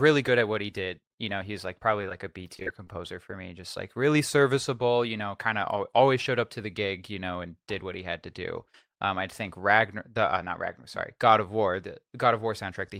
really good at what he did you know he's like probably like a b tier composer for me just like really serviceable you know kind of always showed up to the gig you know and did what he had to do um i think ragnar the uh, not ragnar sorry god of war the god of war soundtrack that